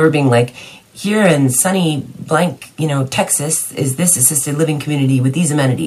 blurbing like, here in sunny blank, you know, Texas is this assisted living community with these amenities,